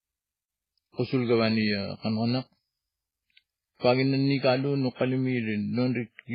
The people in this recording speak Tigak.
kusoi gi vani na kal kanap bogi na nuk alu nok lakume ri non ri